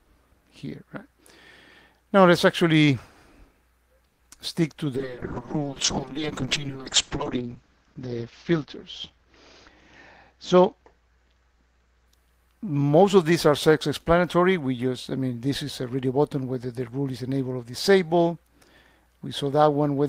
here right now let's actually stick to the rules only and continue exploring the filters so most of these are self-explanatory we just I mean this is a radio button whether the rule is enable or disable we saw that one whether